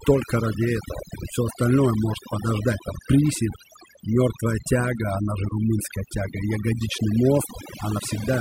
только ради этого. Там все остальное может подождать. Там присед, мертвая тяга, она же румынская тяга, ягодичный мост – она всегда